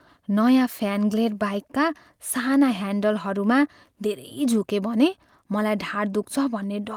नयाँ फ्यान्ग्लेड बाइकका साना ह्यान्डलबारहरूमा धेरै झुकेँ भने मलाई ढाड दुख्छ भन्ने